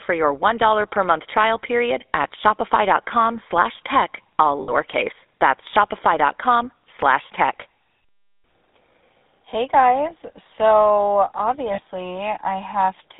for your $1 per month trial period at shopify.com slash tech, all lowercase. That's shopify.com slash tech. Hey guys, so obviously I have